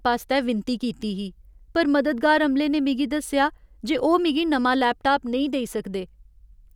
आस्तै विनती कीती ही पर मददगार अमले ने मिगी दस्सेआ जे ओह् मिगी नमां लैपटाप नेईं देई सकदे।